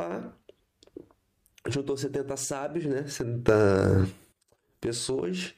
lá, juntou 70 sábios, né? 70 pessoas,